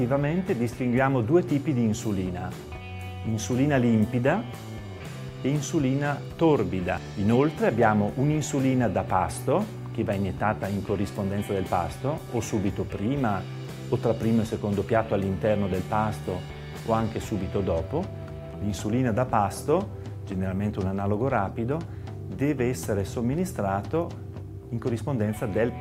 Operativamente distinguiamo due tipi di insulina, insulina limpida e insulina torbida. Inoltre abbiamo un'insulina da pasto che va iniettata in corrispondenza del pasto o subito prima o tra primo e secondo piatto all'interno del pasto o anche subito dopo. L'insulina da pasto, generalmente un analogo rapido, deve essere somministrato in corrispondenza del